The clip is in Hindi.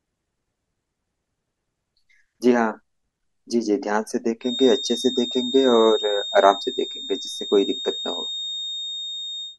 जी हाँ जी जी ध्यान से देखेंगे अच्छे से देखेंगे और अ, आराम से देखेंगे जिससे कोई दिक्कत ना हो